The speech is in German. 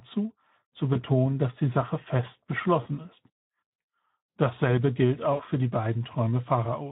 dazu, zu betonen, dass die Sache fest beschlossen ist. Dasselbe gilt auch für die beiden Träume Pharaos.